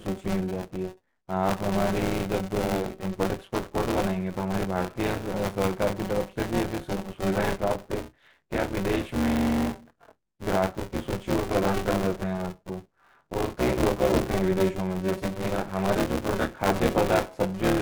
सूची मिल जाती है आप हमारी जब इम्पोर्ट एक्सपोर्ट कोड बनाएंगे तो हमारी भारतीय अ, सरकार की तरफ से भी ऐसी सु, सुविधाएं प्राप्त है कि आप विदेश में ग्राहकों की सूची वो प्रदान कर देते हैं आपको और कई ब्रोकर होते हैं विदेशों में जैसे कि ह- हमारे जो प्रोडक्ट खाद्य पदार्थ सब्जियों